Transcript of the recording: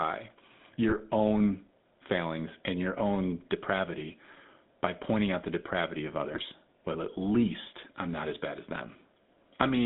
your own failings and your own depravity by pointing out the depravity of others. Well, at least I'm not as bad as them. I